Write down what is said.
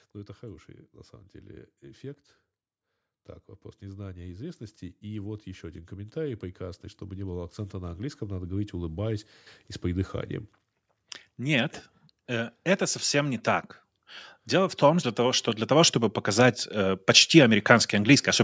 ну это хороший на самом деле эффект. Так, вопрос незнания и известности. И вот еще один комментарий прекрасный. Чтобы не было акцента на английском, надо говорить, улыбаясь и с придыханием. Нет, э, это совсем не так. Дело в том, для того, что для того, чтобы показать э, почти американский английский, особенно